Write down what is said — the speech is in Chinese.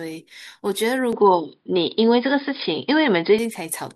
对？我觉得如果你因为这个事情，因为你们最近才吵